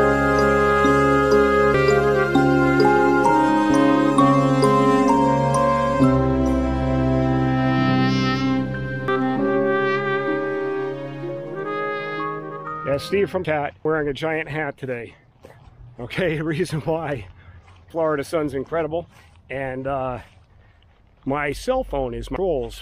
Steve from Cat wearing a giant hat today. Okay, the reason why Florida sun's incredible and uh, my cell phone is my controls